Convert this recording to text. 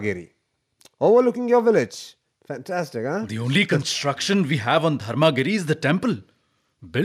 overlooking your village. Fantastic, huh? The only construction we have on Dharmagiri is the temple,